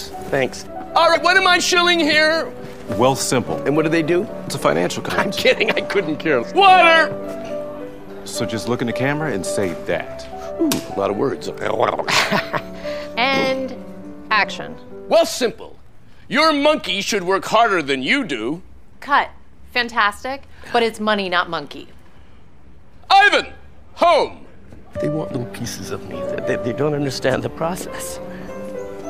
Thanks. All right, what am I shilling here? Wealthsimple. And what do they do? It's a financial conference. I'm kidding. I couldn't care less. Water. So just look in the camera and say that. Ooh, a lot of words. Oh, and action. Wealthsimple. Your monkey should work harder than you do. Cut fantastic, but it's money, not monkey. Ivan, home. They want little pieces of me. They, they don't understand the process.